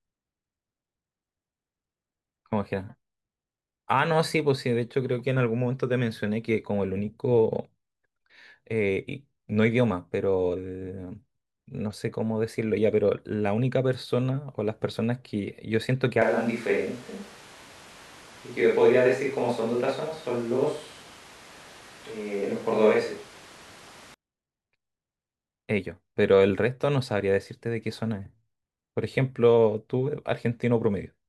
como que... Ah, no, sí, pues sí, de hecho creo que en algún momento te mencioné que como el único eh, y- no idioma, pero eh, no sé cómo decirlo ya, pero la única persona o las personas que yo siento que hablan diferente y que podría decir cómo son de otras zonas son los, eh, los cordobeses, ellos, pero el resto no sabría decirte de qué zona es. Por ejemplo, tú, argentino promedio.